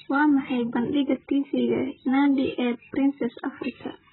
Waa maxay bandhiga TV-ga Nandi ee Princess Afrika?